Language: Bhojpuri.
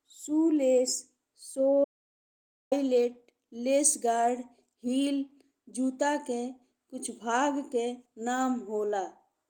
Shoelace, sole, eyelet, lace guard, heel जुतन के कुछ भाग के नाम होला।